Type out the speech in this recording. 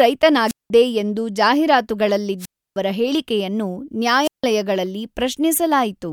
ರೈತನಾಗಿದ್ದೆ ಎಂದು ಜಾಹೀರಾತುಗಳಲ್ಲಿದ್ದ ಅವರ ಹೇಳಿಕೆಯನ್ನು ನ್ಯಾಯಾಲಯಗಳಲ್ಲಿ ಪ್ರಶ್ನಿಸಲಾಯಿತು.